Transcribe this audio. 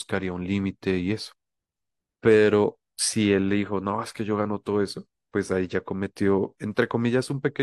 buscaría un límite y eso. Pero si él le dijo, no, es que yo gano todo eso, pues ahí ya cometió, entre comillas, un pequeño